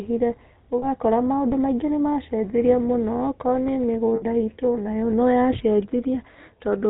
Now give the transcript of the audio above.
Ũgakora maũndũ maingĩ nĩ macenjirie mũno. Okoro nĩ mĩgũnda iitũ, nayo no yacenjirie, tondũ